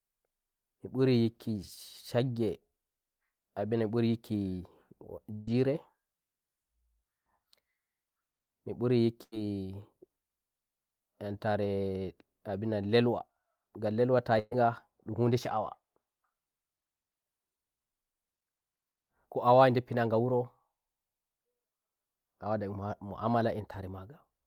mburi yikki "sh sh" shaggeabinan mi mburi yikki jire mi mburi yikki entare abinan lelwangan lelwa tayi nga ndun hunde sha'awako a waqai ndeppi naga wuroa wa mdai mu'amala entare